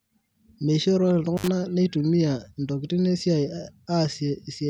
meishoro iltungana neitumia intokitin esiai aasie